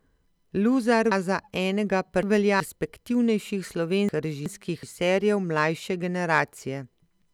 Luzar velja za enega perspektivnejših slovenskih režiserjev mlajše generacije.